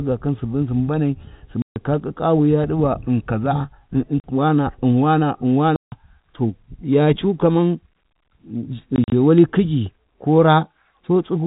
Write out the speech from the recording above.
tsiga khin Suban Subu mbanai, Subu ndaku kikawi ya ɗu ba U’n kaʒa, U’nm wana, um wana, U'n wana to la ya cu kamar zhewali kijji ko raa to tsigyu